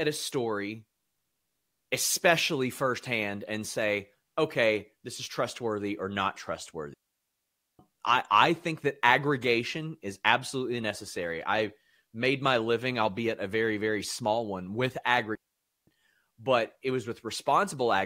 at a story especially firsthand and say okay this is trustworthy or not trustworthy I, I think that aggregation is absolutely necessary i made my living albeit a very very small one with aggregation but it was with responsible